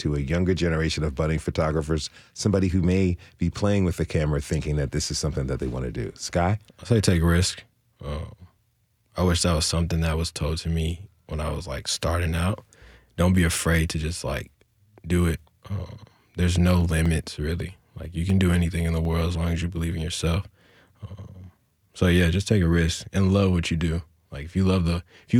to a younger generation of budding photographers? Somebody who may be playing with the camera, thinking that this is something that they want to do. Sky, I say take risk. Uh, I wish that was something that was told to me when I was like starting out. Don't be afraid to just like do it. Uh, there's no limits really. Like you can do anything in the world as long as you believe in yourself. Um, so yeah, just take a risk and love what you do. Like if you love the if you